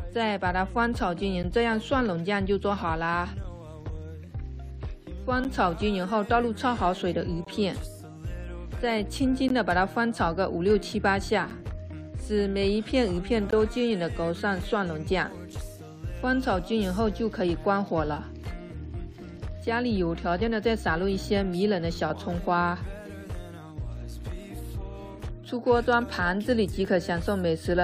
再把它翻炒均匀，这样蒜蓉酱就做好啦。翻炒均匀后倒入焯好水的鱼片，再轻轻的把它翻炒个五六七八下。使每一片鱼片都均匀的裹上蒜蓉酱，翻炒均匀后就可以关火了。家里有条件的再撒入一些迷人的小葱花，出锅装盘子里即可享受美食了。